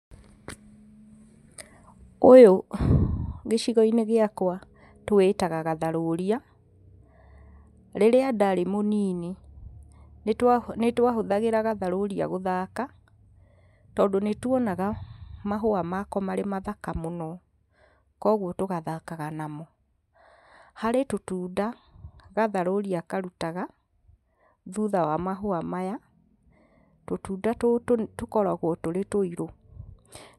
Ũyũ gĩcigo-inĩ gĩakwa tũwĩtaga gatharũria. Rĩrĩa ndarĩ mũnini nĩtwahũthagĩra gatharũria gũthaka, tondũ nĩtuonaga mahũa mako marĩ mathaka mũno kuoguo tũgathakaga namo. Harĩ tũtunda gatharũria karutaga thutha wa mahũa maya tũtunda tũtũ tũkoragwo tũrĩ tũirũ.